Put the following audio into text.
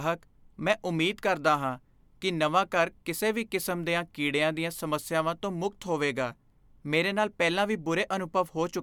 ਗ੍ਰਾਹਕ, "ਮੈਂ ਉਮੀਦ ਕਰਦਾ ਹਾਂ ਕੀ ਨਵਾਂ ਘਰ ਕਿਸੇ ਵੀ ਕਿਸਮ ਦੀਆਂ ਕੀੜਿਆਂ ਦੀਆਂ ਸਮੱਸਿਆਵਾਂ ਤੋਂ ਮੁਕਤ ਹੋਵੇਗਾ, ਮੇਰੇ ਨਾਲ ਪਹਿਲਾਂ ਵੀ ਬੁਰੇ ਅਨੁਭਵ ਹੋ